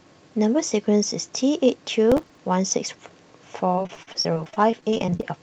Number Sequence is T eight two one six four zero five A and date of